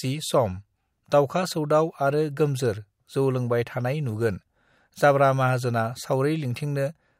सम दावखा सौदाव आरो गोमजोर जौ लोंबाय थानाय नुगोन जाब्रा माहाजोना सावरि लिंथिनो